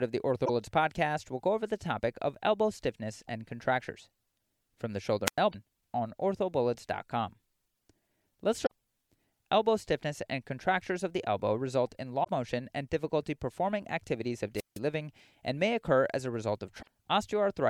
of the OrthoBullets podcast will go over the topic of elbow stiffness and contractures from the shoulder elbow on orthobullets.com. Let's Elbow stiffness and contractures of the elbow result in loss motion and difficulty performing activities of living and may occur as a result of osteoarthritis,